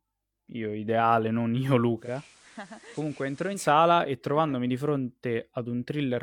io ideale, non io Luca, comunque entro in sala e trovandomi di fronte ad un thriller